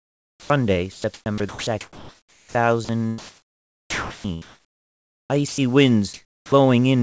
Sunday, September the 2nd, 2014. Icy winds blowing in